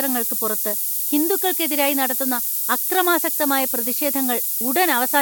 ക്ഷേത്രങ്ങൾക്ക് പുറത്തു ഹിന്ദുക്കൾക്കെതിരായി നടത്തുന്ന അക്രമാസക്തമായ പ്രതിഷേധങ്ങൾ ഉടൻ